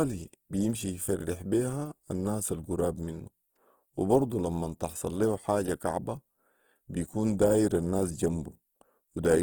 بيمشي يفرح بيها الناس القراب منه ، وبرضو لمن تحصل ليه حاجه كعبه بيكون داير الناس جمو،